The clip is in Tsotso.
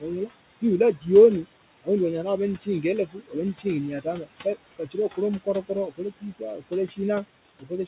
na onyola netukha jioni aundi ubele ne shilingi elfu ube ne shilingi mia tano, khe kachile ukule